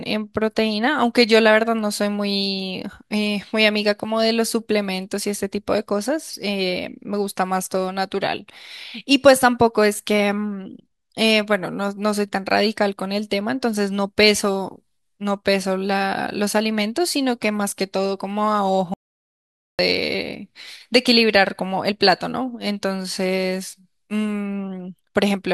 en proteína, aunque yo la verdad no soy muy, eh, muy amiga como de los suplementos y este tipo de cosas. eh, me gusta más todo natural. Y pues tampoco es que, mm, eh, bueno, no, no soy tan radical con el tema, entonces no peso, no peso la, los alimentos, sino que más que todo como a ojo de, de equilibrar como el plato, ¿no? Entonces, mm, por